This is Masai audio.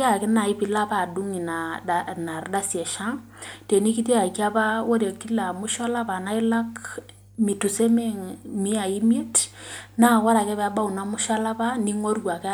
naaji pee ilo apa adung ina ardasi esha, tenikitiaakaki apa ore musho olapa naa ilak miyai imeit naa ore ake pee ebau ina musho olapa ,ningoru ake